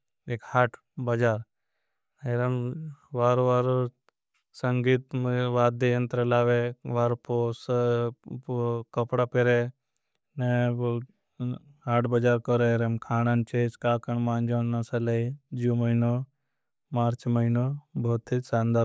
एक हाट बजार वारु वारु संगीत वाद्धे। एंटरे लावे वारु पोस कपड़ा पेरे। आट बजार करे खानन चेज काकन। मांजानन सले जुम मुइनो मार्च मुइनो बहुती चानदर